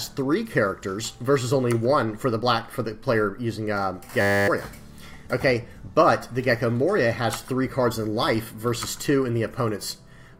three characters versus only one for the black for the player using um, Gecko Moria. Okay, but the Gecko Moria has three cards in life versus two in the opponent's